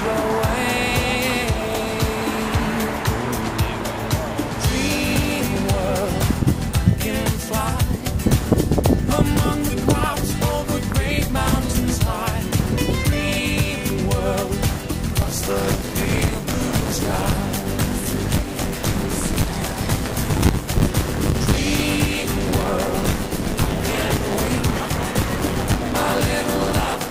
never be blue sky.